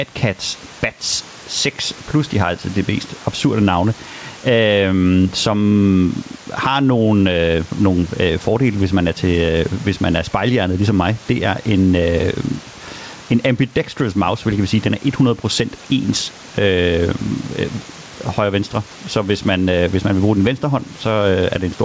Cats Bats 6 Plus. De har altså det mest absurde navne, øh, som har nogle, øh, nogle øh, fordele, hvis man er, til, øh, hvis man er spejlhjernet ligesom mig. Det er en... Øh, en ambidextrous mouse, hvilket vil sige, at den er 100% ens øh, øh højre-venstre. Så hvis man, øh, hvis man vil bruge den venstre hånd, så øh, er det en stor